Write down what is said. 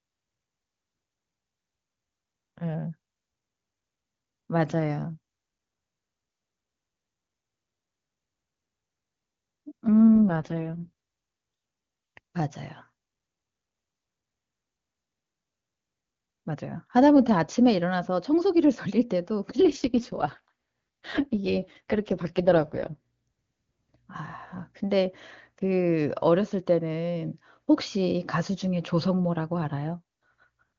예, 맞아요. 음, 맞아요. 맞아요. 맞아요. 하다못해 아침에 일어나서 청소기를 돌릴 때도 클래식이 좋아. 이게 그렇게 바뀌더라고요. 아, 근데 그 어렸을 때는 혹시 가수 중에 조성모라고 알아요?